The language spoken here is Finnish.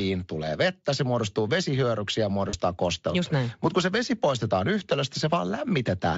kiviin tulee vettä, se muodostuu vesihyöryksiä ja muodostaa kosteutta. Mutta kun se vesi poistetaan yhtälöstä, se vaan lämmitetään.